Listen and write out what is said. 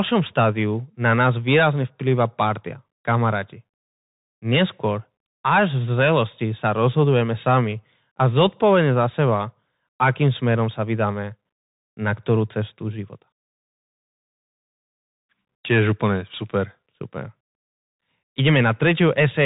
ďalšom štádiu na nás výrazne vplýva partia, kamaráti. Neskôr, až v zrelosti sa rozhodujeme sami a zodpovedne za seba, akým smerom sa vydáme na ktorú cestu života. Tiež úplne super. Super. Ideme na tretiu esej.